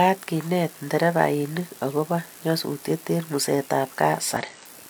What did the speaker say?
kenet nderefainik agoba nyasusiet eng ngusetab kasari